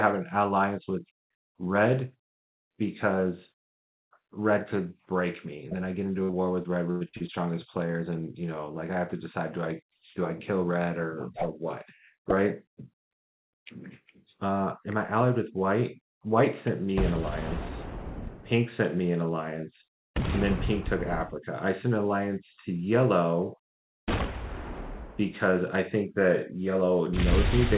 have an alliance with red because Red could break me. And then I get into a war with Red. We're the two strongest players, and you know, like I have to decide: do I do I kill Red or, or what? Right? Uh, am I allied with White? White sent me an alliance. Pink sent me an alliance, and then Pink took Africa. I sent an alliance to Yellow because I think that Yellow knows me